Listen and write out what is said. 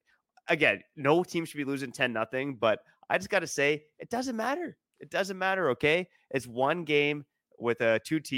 again, no team should be losing 10 nothing, but I just got to say it doesn't matter. It doesn't matter, okay? It's one game with uh, two